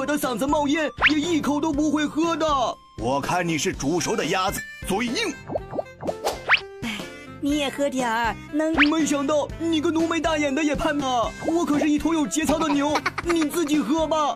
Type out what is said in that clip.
得嗓子冒烟，也一口都不会喝的。我看你是煮熟的鸭子，嘴硬。哎，你也喝点儿，能。没想到你个浓眉大眼的也叛了，我可是一头有节操的牛，你自己喝吧。